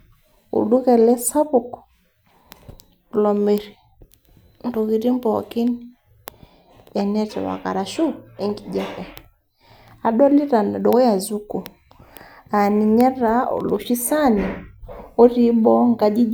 olduka ele sapuk, lomir intokiting pookin enetiwak, arashu enkijape. Adolita enedukuya Zuku. Aninye taa oloshi saani, otii boo inkajijik